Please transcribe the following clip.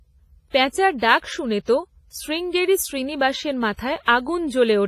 প্যাঁচার ডাক শুনে তো, শ্রীঙ্গেরি শ্রীনিবাসের মাথায় আগুন জ্বলে